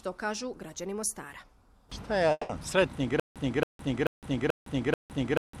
što kažu građani Mostara. Šta ja znam, sretni grade,